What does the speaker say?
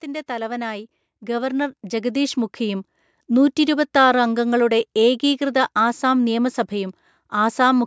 തലവനായി ഗവർണർ ജഗദീഷ് മുഖിയും നൂറ്റി ഇരുപത്തിയാറു അംഗങ്ങളുടെ ഏകീകൃത ആസാം നിയമസഭയും, ആസാം